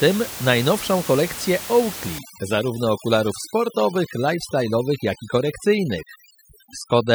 tym najnowszą kolekcję Oakley, zarówno okularów sportowych, lifestyle'owych, jak i korekcyjnych. Z kodem